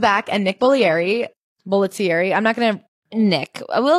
back, and Nick Bolieri, Bulletieri, I'm not going to. Nick. We'll